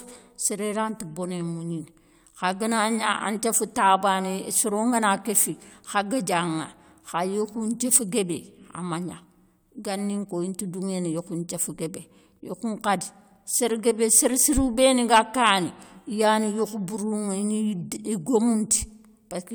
séré rante boné mougnine. Kha ga na nia an thiéfe ta bané soron ga na kéfi, kha gadianŋa. Kha yékhou nthiéfe guébé a mania. Ganinko i nte douŋéne yékhoun thiéfe guébé. Yékhou nkhadi sére guébé sére sirou bé ni ga kané, i yane yékhou bourouŋe i ni guémoundi. Paske